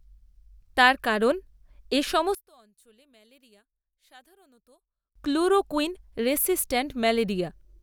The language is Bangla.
তার কারণ, এ সমস্ত অঞ্চলে ম্যালেরিয়া সাধারণত, ক্লোরোকূইন, রেসিস্ট্যান্ট ম্যালেরিয়া